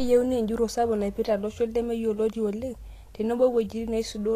Keyeuni enjurro sapuk naipirrta iloshon leme yioloti oleng' , tenebo owejitin naisudoro